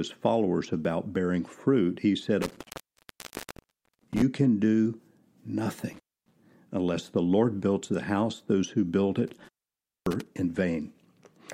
his followers about bearing fruit. He said, you can do nothing. Unless the Lord builds the house, those who build it in vain.